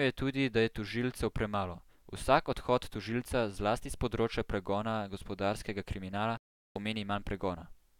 je tudi, da je tožilcev premalo: 'Vsak odhod tožilca, zlasti s področja pregona gospodarskega kriminala, pomeni manj pregona.